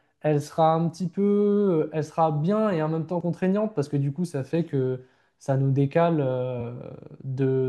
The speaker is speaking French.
elle sera un petit peu, euh, elle sera bien et en même temps contraignante parce que du coup, ça fait que ça nous décale euh, de,